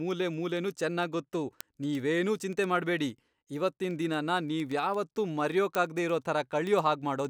ಮೂಲೆಮೂಲೆನೂ ಚೆನ್ನಾಗ್ ಗೊತ್ತು, ನೀವೇನೂ ಚಿಂತೆ ಮಾಡ್ಬೇಡಿ. ಇವತ್ತಿನ್ ದಿನನ ನೀವ್ಯಾವತ್ತೂ ಮರ್ಯೋಕಾಗ್ದೇ ಇರೋ ಥರ ಕಳ್ಯೋ ಹಾಗ್ಮಾಡೋ